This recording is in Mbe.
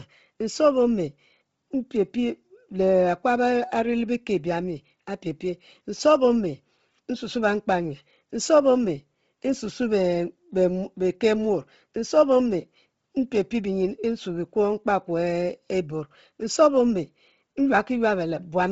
nsuom ome mpiepie le akuab a'ri le bifung e'biam mpiepie, nsuom ome nsusue benkpanue, nsuom ome bsusue beke e'muor, nsuom ome mpie nsue bikuo mkpakuo e'bon, nsuom ome nyuab kiyuab beleb, buan